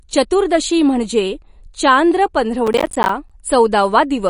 चतुर्दशी म्हणजे चांद्र पंधरवड्याचा चौदावा